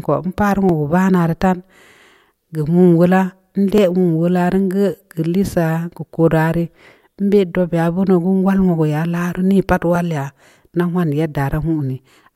ko, npaa rii nwogu vana rii tan, geu nwum wolaa, nle nwum wolaa rii, keu liissaa, geu kod waa rii, nebh dob ya, nwal wogu laa ruu, nii pat wal yaa, nda wan yedda da nwun dii,